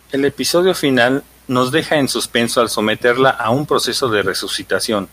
El episodio final nos deja en suspenso al someterla a un proceso de resucitación.